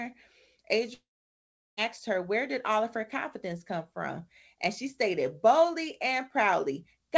Adrienne asked her, Where did all of her confidence come from? And she stated boldly and proudly,